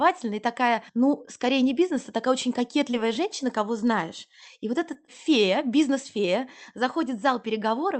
и такая, ну, скорее не бизнес, а такая очень кокетливая женщина, кого знаешь. И вот эта фея, бизнес-фея, заходит в зал переговоров,